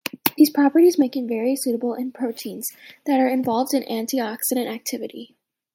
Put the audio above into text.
These properties make it very suitable in proteins that are involved in antioxidant activity.